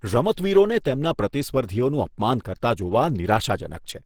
રમતવીરોને તેમના પ્રતિસ્પર્ધીઓનું અપમાન કરતા જોવા નિરાશાજનક છે.